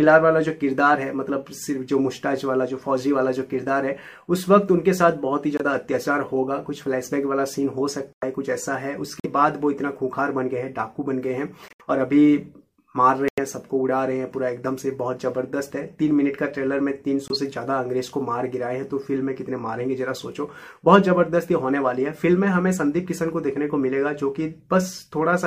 मिलार वाला जो किरदार है मतलब सिर्फ जो मुस्टाच वाला जो फौजी वाला जो किरदार है उस वक्त उनके साथ बहुत ही ज़्यादा अत्याचार होगा कुछ फ्लैशबैक वाला सीन हो सकता है कुछ ऐसा है उसके बाद वो इतना खूंखार बन गए हैं डाकू बन गए हैं और अभी मार रहे हैं सबको उड़ा रहे हैं पूरा एकदम से बहुत ज़बरदस्त है तीन मिनट का ट्रेलर में तीन सौ से ज़्यादा अंग्रेज को मार गिराए हैं तो फिल्म में कितने मारेंगे जरा सोचो बहुत ज़बरदस्त ये होने वाली है फिल्म में हमें संदीप किशन को देखने को मिलेगा जो कि बस थोड़ा सा